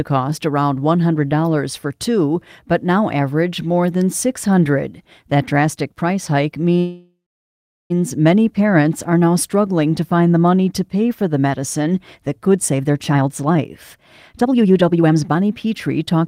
cost around $100 for two, but now average more than 600. dollars That drastic price hike means many parents are now struggling to find the money to pay for the medicine that could save their child's life. WUWM's Bonnie Petrie talked